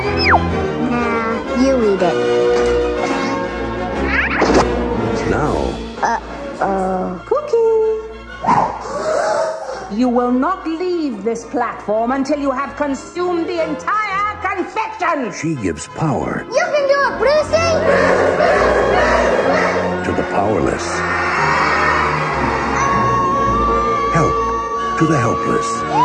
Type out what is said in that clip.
Nah, you eat it. Now. Uh-oh you will not leave this platform until you have consumed the entire confection. She gives power. You can do it, Brucey! To the powerless. Help to the helpless.